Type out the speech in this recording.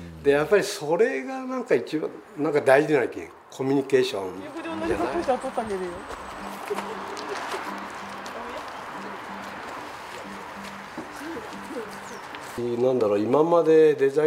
でやっぱりそれがなんか一番なんか大事なけコミュニケーションじゃない。なんだろう今までデザ